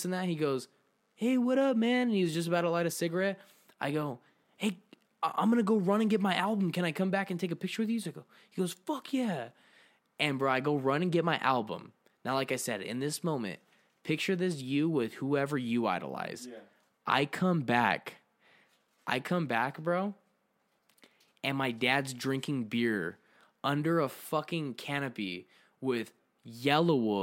and that. He goes, hey, what up, man? And he was just about to light a cigarette. I go, hey, I'm gonna go run and get my album. Can I come back and take a picture with you? So I go, he goes, fuck yeah. And bro, I go run and get my album. Now, like I said, in this moment, Picture this you with whoever you idolize. Yeah. I come back. I come back, bro, and my dad's drinking beer under a fucking canopy with Yelawolf